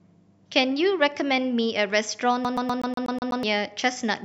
can you recommend me a restaurant near Chestnut